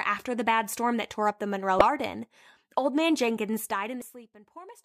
after the bad storm that tore up the Monroe Garden. Old man Jenkins died in his sleep, and poor Mr.